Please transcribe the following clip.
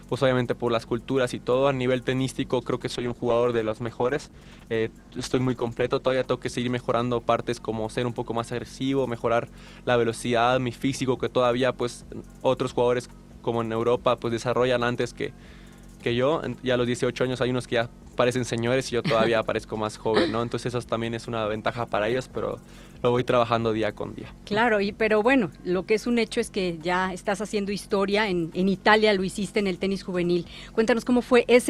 pues obviamente por las culturas y todo, a nivel tenístico creo que soy un jugador de los mejores, eh, estoy muy completo, todavía tengo que seguir mejorando partes como ser un poco más agresivo, mejorar la velocidad, mi físico, que todavía pues otros jugadores como en Europa pues desarrollan antes que, que yo, ya a los 18 años hay unos que ya parecen señores y yo todavía parezco más joven, ¿no? Entonces eso también es una ventaja para ellos, pero lo voy trabajando día con día. Claro, y, pero bueno, lo que es un hecho es que ya estás haciendo historia, en, Italia lo hiciste en el tenis juvenil. Cuéntanos cómo fue ese